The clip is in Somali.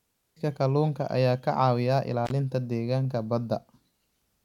Kaydka kalluunka ayaa ka caawiya ilaalinta deegaanka badda.